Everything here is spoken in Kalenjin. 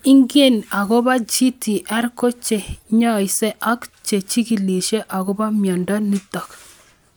ingine akopo GTR ko che inyaise ak che chigílishe akopo miondo nitok